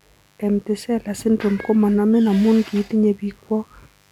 Empty sella syndrome komo nomin amun kitinye pikwok.